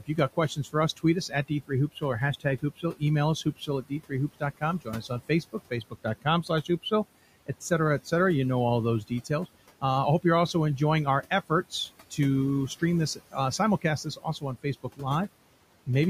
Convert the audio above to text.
if you got questions for us, tweet us at D3Hoopsville or hashtag Hoopsville. Email us, hoopsville at D3Hoops.com. Join us on Facebook, Facebook.com slash Hoopsville, et cetera, et cetera. You know all those details. Uh, I hope you're also enjoying our efforts to stream this, uh, simulcast this also on Facebook Live Maybe